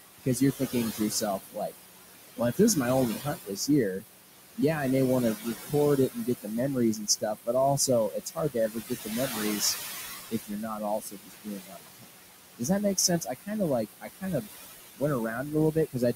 because you're thinking to yourself, like, well, if this is my only hunt this year, yeah, I may want to record it and get the memories and stuff, but also it's hard to ever get the memories if you're not also just being on the hunt. Does that make sense? I kind of like, I kind of went around it a little bit because I